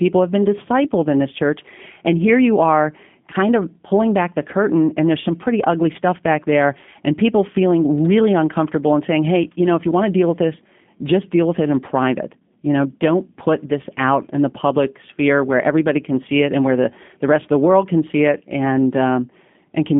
people have been discipled in this church. And here you are kind of pulling back the curtain and there's some pretty ugly stuff back there and people feeling really uncomfortable and saying, "Hey, you know, if you want to deal with this, just deal with it in private." You know, don't put this out in the public sphere where everybody can see it and where the, the rest of the world can see it and um, and can